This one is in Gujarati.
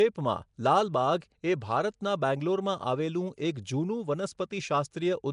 સંક્ષેપમાં લાલબાગ એ ભારતના બેંગ્લોરમાં આવેલું એક જૂનું વનસ્પતિ શાસ્ત્રીય